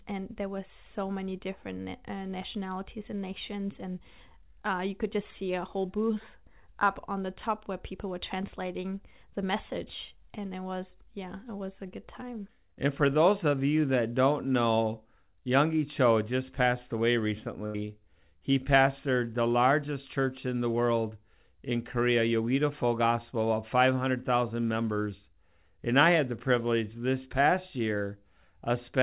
and there were so many different uh, nationalities and nations, and uh, you could just see a whole booth up on the top where people were translating the message and it was yeah it was a good time and for those of you that don't know Yonggi Cho just passed away recently he pastored the largest church in the world in Korea, Yoido Full Gospel, about 500,000 members. And I had the privilege this past year of